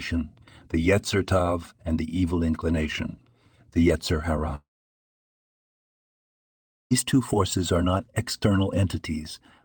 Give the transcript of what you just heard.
the Yetzer Tov and the evil inclination, the Yetzer Hara. these two forces are not external entities,